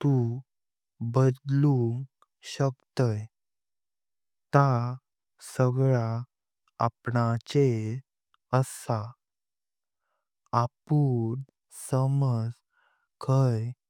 तू बदलूंग शक्ताय, ता सगळा आपणाचेर आसा। आपण समज खाय